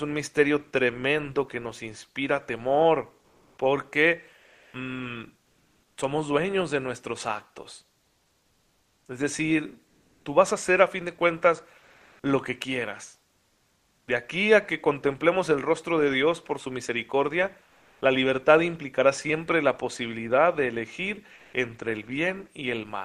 un misterio tremendo que nos inspira temor, porque mm, somos dueños de nuestros actos. Es decir, tú vas a hacer a fin de cuentas lo que quieras. De aquí a que contemplemos el rostro de Dios por su misericordia, la libertad implicará siempre la posibilidad de elegir entre el bien y el mal.